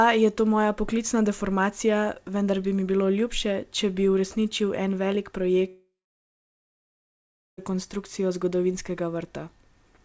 je to moja poklicna deformacija, vendar bi mi bilo ljubše, če bi uresničili en, velik projekt, rekonstrukcijo zgodovinskega vrta.